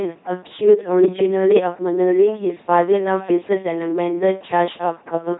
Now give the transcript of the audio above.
accused originally of murdering his father now faces an amended charge of